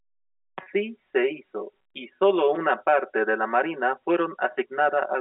Así se hizo, y sólo una parte de la Marina fueron asignada al